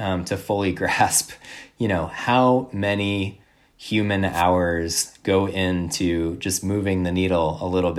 um, to fully grasp, you know, how many human hours go into just moving the needle a little